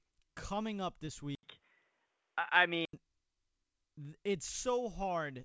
coming up this week. I mean, it's so hard